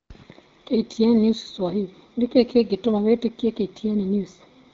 KTN News Swahili: Nĩkĩ kĩngĩtũma wĩtĩkie KTN News